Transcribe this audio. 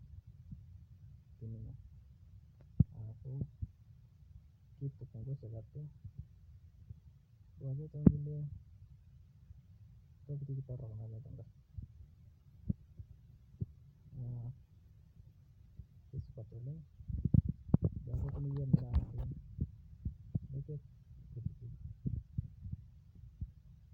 naaku keituk atua nkosheke tonkule tokin torok naati atua nkosheke naaku keisupati oleng naaku keisidai.